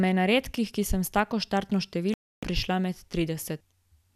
ena redkih, ki sem s tako štartno številko prišla med trideset.